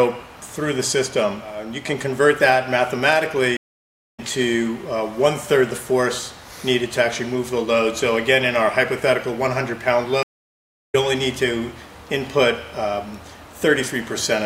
rope through the system. Uh, you can convert that mathematically into uh, one third the force needed to actually move the load. So again, in our hypothetical 100 pound load, only need to input 33% um,